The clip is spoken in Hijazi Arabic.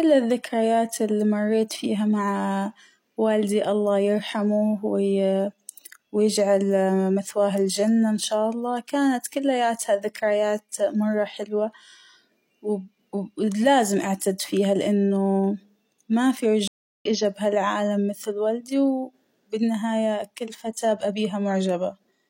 الذكريات اللى مريت فيها مع والدى الله يرحمه وي - ويجعل مثواه الجنة إن شاء الله ، كانت كلياتها ذكريات مرة حلوة و و - لآزم أعتد فيها لأنه ما فى رجال إجى بها العالم مثل والدى ، وبالنهاية كل فتاة بأبيها معجبة